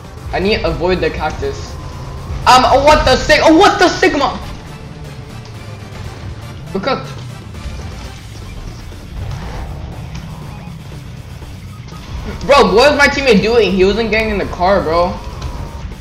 I need to avoid the cactus. Um, oh, what the sig- Oh, what the sigma? Look up. Bro, what was my teammate doing? He wasn't getting in the car, bro.